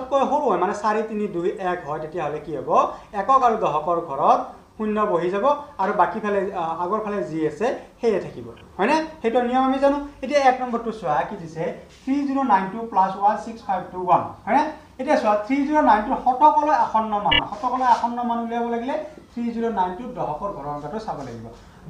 সৰু হয় মানে চাৰি তিনি দুই এক হয় তেতিয়াহ'লে কি হ'ব একক আৰু দশকৰ ঘৰত শূন্য বহি যাব আৰু বাকীফালে আগৰফালে যি আছে সেয়ে থাকিব হয়নে সেইটো নিয়ম আমি জানো এতিয়া এক নম্বৰটো চোৱা কি দিছে three zero nine two plus one six five two one হয়নে এতিয়া চোৱা থ্ৰী জিৰ' নাইন টু শতকলৈ আসন্ন মান শতকলৈ আসন্ন মান উলিয়াব লাগিলে থ্ৰী জিৰ' নাইন টু দশকৰ ঘৰৰ অংকটো চাব লাগিব